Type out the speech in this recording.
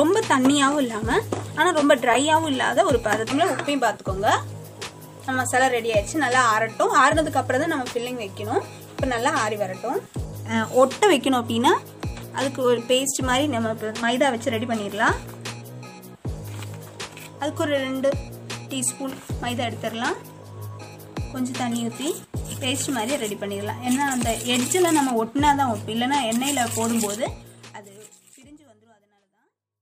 ரொம்ப தண்ணியாகவும் இல்லாமல் ஆனால் ரொம்ப ட்ரையாகவும் இல்லாத ஒரு பதத்தில் உப்பையும் பார்த்துக்கோங்க நம்ம மசாலா ரெடி ஆயிடுச்சு நல்லா ஆறட்டும் ஆறுனதுக்கு அப்புறம் தான் நம்ம ஃபில்லிங் வைக்கணும் இப்போ நல்லா ஆறி வரட்டும் ஒட்டை வைக்கணும் அப்படின்னா அதுக்கு ஒரு பேஸ்ட் மாதிரி நம்ம மைதா வச்சு ரெடி பண்ணிடலாம் அதுக்கு ஒரு ரெண்டு டீஸ்பூன் மைதா எடுத்துடலாம் கொஞ்சம் தண்ணி ஊற்றி பேஸ்ட் மாதிரி ரெடி பண்ணிடலாம் ஏன்னா அந்த எட்ஜில் நம்ம ஒட்டினா தான் ஒட்டும் இல்லைன்னா எண்ணெயில் போடும்போது அது பிரிஞ்சு வந்துடும் அதனால தான்